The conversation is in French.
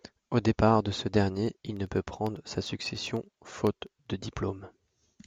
Au départ de ce dernier, il ne peut prendre sa succession, faute de diplômes.